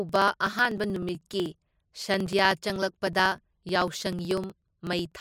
ꯍꯧꯕ ꯑꯍꯥꯟꯕ ꯅꯨꯃꯤꯠꯀꯤ ꯁꯟꯗ꯭ꯌꯥ ꯆꯪꯂꯛꯄꯗ ꯌꯥꯎꯁꯪ ꯌꯨꯝ ꯃꯩ